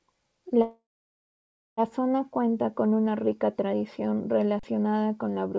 La zona cuenta con una rica tradición relacionada con la